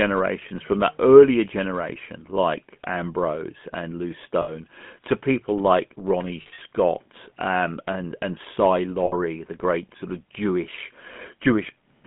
generations from that earlier generation, like Ambrose and Lew Stone, to people like Ronnie Scott um, and and Cy Laurie, the great sort of Jewish Jewish